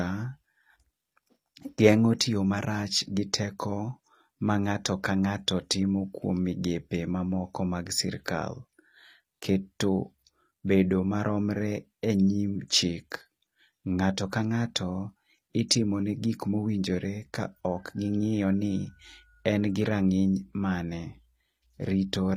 geng'o tiyo marach gi teko ma ng'ato ka ng'ato timo e kuom migepe mamoko mag srikal. Keto bedo maromre e nyim chik: ng'ato ka ng'ato itimo ne gik mowinkore ka ok ging'iyo ni en gi rang'iny mane rito